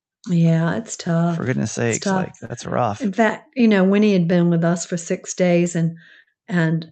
Yeah, it's tough. For goodness sakes, like that's rough. In fact, you know, Winnie had been with us for six days and and